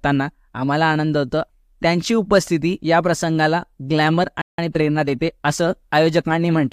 करताना आम्हाला आनंद होतो त्यांची उपस्थिती या प्रसंगाला ग्लॅमर आणि प्रेरणा देते असं आयोजकांनी म्हटले